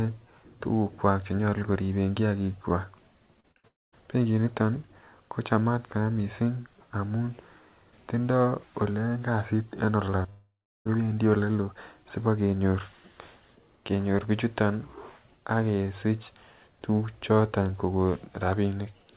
tukuk kwak chenyolu koriben kiyakik kwak. Benkit niton ko chamat Koraa missing amun tindoi oleyoen kasit en olda mokipendii oleloo sipokenyor bichuton ak kosich tukuk choton kokon rabinik.